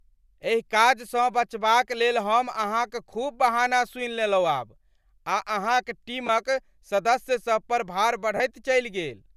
एहि काजसँ बचबाकलेल हम अहाँक खूब बहाना सूनि लेलहुँ आब आ अहाँक टीमक सदस्यसभ पर भार बढ़ैत चलि गेल।